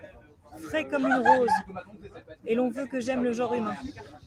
Frais comme une rose !… et l’on veut que j’aime le genre humain !